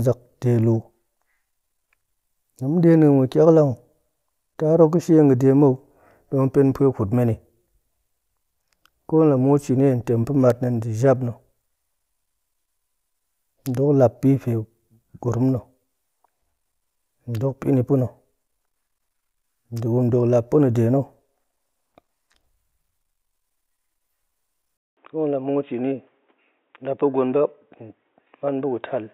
zak de luu, lama̱n ɗe nɗiin ma̱ ga̱ ƙiaklang, taar hok ga̱ shie nga̱de mou, ɗe ma̱ pen pa̱e kut men i, ko la muut shini hen tem pa̱ mat na̱ nda̱ jap na̱, dok lap bi fe gurum nna̱, na̱ dok pa̱ni pa̱na̱, nda̱ gurum dok lap pa̱na̱ de na̱, ƙo la muut shini, la pa̱ gwen ba, man bu gu tal.